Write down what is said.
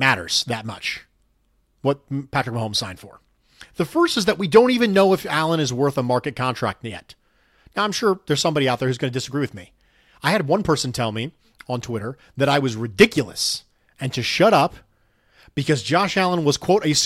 matters that much what Patrick Mahomes signed for. The first is that we don't even know if Allen is worth a market contract yet. Now, I'm sure there's somebody out there who's going to disagree with me. I had one person tell me on Twitter that I was ridiculous and to shut up because Josh Allen was, quote, a